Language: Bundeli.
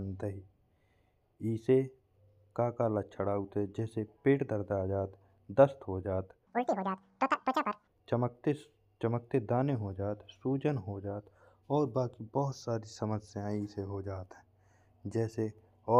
दही इ से का का लक्षद उत है। जैसे पेट दर्द आ जात दस्त हो जात उल्टी हो जात। त्वचा पर चमकते दाने हो जात, सूजन हो जात और बाकी बहुत सारी समस्याएं इ से हो जात हैं। जैसे